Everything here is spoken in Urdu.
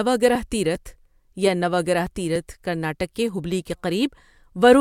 نوگرہ تیرتھ یا نوگرہ ترتھ کرناٹک کے ہبلی کے قریب ورور